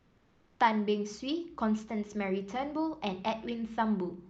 Tan Beng Swee Constance Mary Turnbull and Edwin Thumboo